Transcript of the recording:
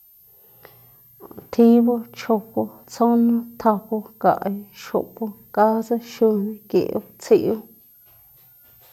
Tibu, chopu, tsonu, tapu, gaꞌyu, xopu, gadzu, xunu, geꞌwu, tsiꞌwu.